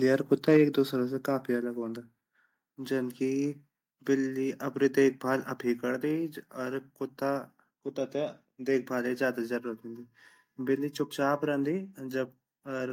अर कुत्ता एक दूसरा से काफी अलग वांदा जन की बिल्ली अपरी देखभाल अपही करदी अर कुत्ता ते देखभाले ज़्यादा ज़रूरत वोन्दि बिल्ली चुप-चाप रैंदी अर